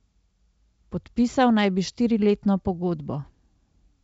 Podpisal naj bi štiriletno pogodbo.